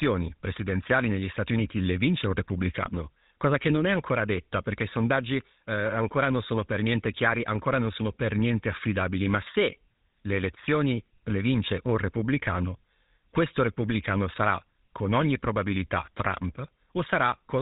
presidenziali negli Stati Uniti le vince un repubblicano, cosa che non è ancora detta perché i sondaggi eh, ancora non sono per niente chiari, ancora non sono per niente affidabili, ma se le elezioni le vince un repubblicano, questo repubblicano sarà con ogni probabilità Trump o sarà con